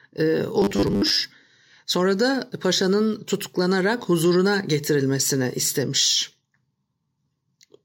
e, oturmuş. Sonra da paşanın tutuklanarak huzuruna getirilmesini istemiş.